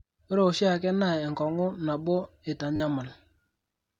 ore oshiake naa enkong'u nabo eitanyamal.